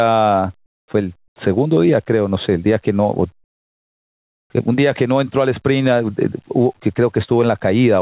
día fue el segundo día, creo, no sé, el día que no, un día que no entró al sprint, eh, que creo que estuvo en la caída